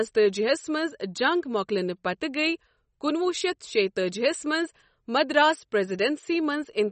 پانٛژتأجیہس منٛز جنگ مۄکلنہٕ پتہٕ گٔیہِ کُنوُہ شیتھ شٚےتأجیہس منٛز مدراس پریذیڈنسی منٛز